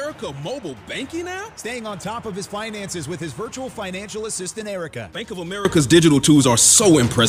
America mobile banking app? Staying on top of his finances with his virtual financial assistant Erica. Bank of America's digital tools are so impressive.